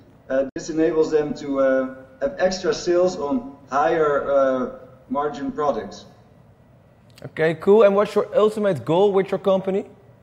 uh, this enables them to uh, have extra sales on higher uh, margin products. Okay, cool. And what's your ultimate goal with your company?